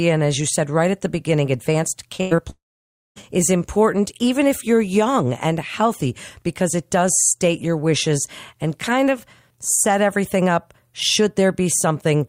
And as you said right at the beginning, advanced care is important, even if you're young and healthy, because it does state your wishes and kind of set everything up should there be something